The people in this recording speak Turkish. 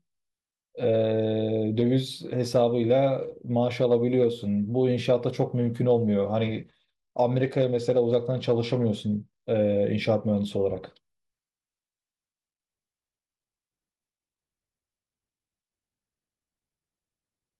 e, döviz hesabıyla maaş alabiliyorsun. Bu inşaatta çok mümkün olmuyor. Hani Amerika'ya mesela uzaktan çalışamıyorsun e, inşaat mühendisi olarak.